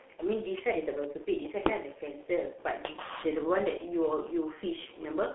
I mean this side is the barbecue pit this side kan ada fence dia but that the one you you fish remember